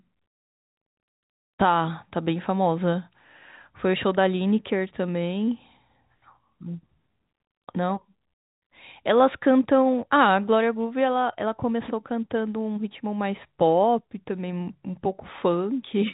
Tá, tá bem famosa. Foi o show da Lineker também. Não. Elas cantam. Ah, a Glória Groove ela, ela começou cantando um ritmo mais pop, também um pouco funk.